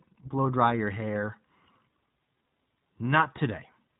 blow dry your hair. Not today.